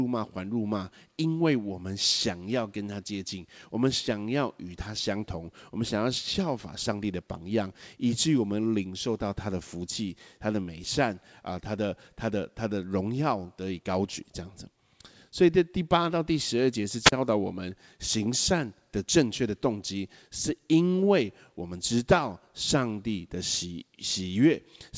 骂还辱骂，因为我们想要跟他接近，我们想要与他相同，我们想要效法上帝的榜样，以至于我们领受到他的福气，他的美善啊，他的他的他的荣耀得以高举，这样子。所以，这第八到第十二节是教导我们行善的正确的动机，是因为我们知道上帝的喜喜悦，